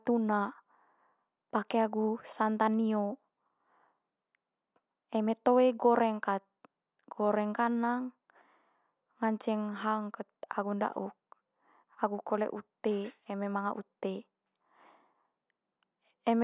tuna, pake agu santan nio eme toe goreng kat, goreng kanang nganceng hang kat agu nda'uk agu kole ute eme manga ute. Eme